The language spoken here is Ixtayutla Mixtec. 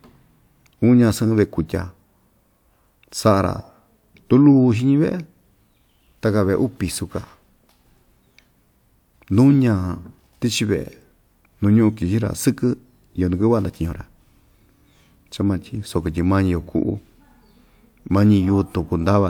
uña sɨ'ɨn ve'e kutya sa'a‑ra tulu xiñi ve'e ta kaa ve'e uu pisu kaa nuña tichi ve'e nu ñu'u kixi‑ra sɨkɨ iyo nu kɨ'ɨ va'a ndatyiñu‑ra chamatyi soko tyi mañi yo'o ku'u mañi yutun kuu ndava‑ra